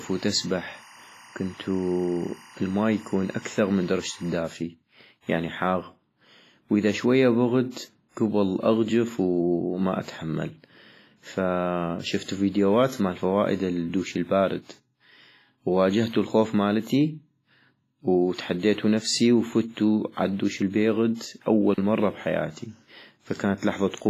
افوت اسبح، كنتو الماي يكون اكثغ من درجة الدافي ، يعني حاغ ،واذا شوية بغد كبل اغجف وما أتحمل ،فشفتو فيديوات مال فوائد الدوش البارد ، وواجهتو الخوف مالتي وتحديتو نفسي وفتو عالدوش البيغد أول مرة بحياتي - فكانت لحظة